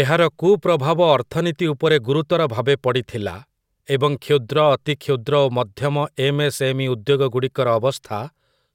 ଏହାର କୁପ୍ରଭାବ ଅର୍ଥନୀତି ଉପରେ ଗୁୁରୁତର ଭାବେ ପଡ଼ିଥିଲା, ଏବଂ କ୍ଷୁଦ୍ର, ଅତି କ୍ଷୁଦ୍ର ଓ ମଧ୍ୟମ ଏମ୍‌.ଏସ୍‌.ଏମ୍‌.ଇ. ଉଦ୍ୟୋଗଗୁଡ଼ିକର ଅବସ୍ଥା